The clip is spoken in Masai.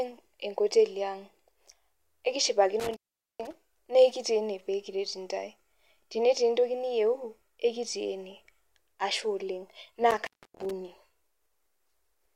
enkoteli aang, ekishipakinobntae nekitii ene pekiret ntae, tenetii entoki niyeu ekitii ene ashe oleng na karibuni